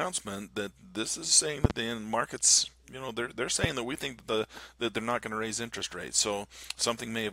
announcement that this is saying that the markets you know they're they're saying that we think that the that they're not going to raise interest rates so something may have